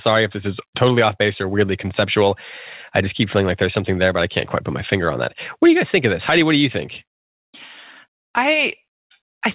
sorry if this is totally off base or weirdly conceptual. I just keep feeling like there's something there, but I can't quite put my finger on that. What do you guys think of this? Heidi, what do you think? I I